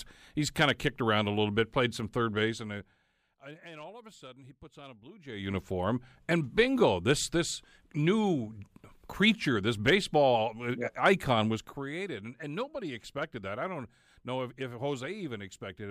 he's kind of kicked around a little bit, played some third base, and uh, a, and all of a sudden he puts on a Blue Jay uniform, and bingo! This this new creature, this baseball uh, yeah. icon was created, and, and, nobody expected that. I don't know if, if Jose even expected